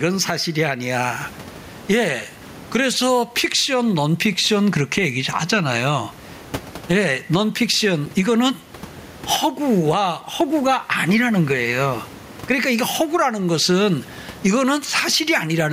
이건 사실이 아니야. 예. 그래서 픽션, 넌픽션 그렇게 얘기하잖아요. 예. 넌픽션. 이거는 허구와 허구가 아니라는 거예요. 그러니까 이게 허구라는 것은 이거는 사실이 아니라는